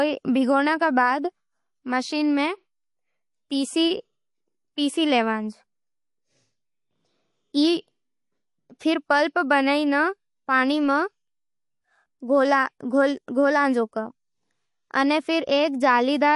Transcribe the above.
भिगोण के बाद, मशीन में पीस के महीन पल्प तैयार करलियो जावे है। ई पल्प ने पानी में घोला जावे है अने फेर एक जालीदार